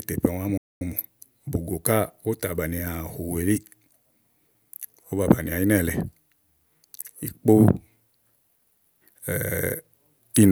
níìtèpe ɔmi wá mu mù. Bògò káà ówò tà bànià hòó elíì ówò bàa bànià ínɛ̀ leè ikpó